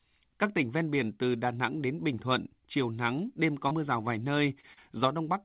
Các tỉnh ven biển từ Đà Nẵng đến Bình Thuận, chiều nắng, đêm có mưa rào vài nơi, gió đông bắc